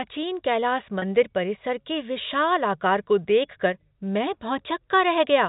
प्राचीन कैलास मंदिर परिसर के विशाल आकार को देख कर मैं भौंचक्का रह गया!